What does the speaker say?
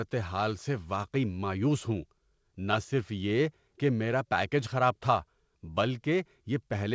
حال سے واقعی مایوس ہوں۔ نہ صرف یہ کہ میرا پیکیج خراب تھا بلکہ یہ پہلے